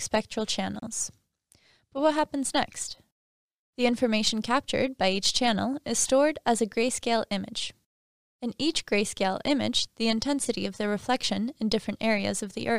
spectral channels. But what happens next? The information captured by each channel is stored as a grayscale image. In each grayscale image, the intensity of the reflection in different areas of the